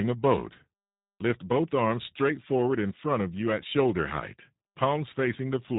a boat. Lift both arms straight forward in front of you at shoulder height, palms facing the